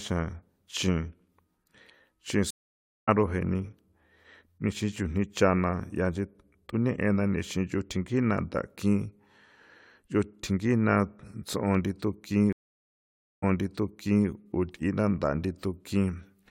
chin chin rujeni mixi chujni cha na ya nchi tune ena nixin nch'u thig'ina thakin nch'o thigina ts'on nthi thukin u th'ina ntha nthi thukin